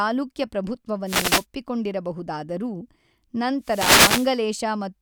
ಚಾಲುಕ್ಯ ಪ್ರಭುತ್ವವನ್ನು ಒಪ್ಪಿಕೊಂಡಿರಬಹುದಾದರೂ ನಂತರ ಮಂಗಲೇಶ ಮತ್ತು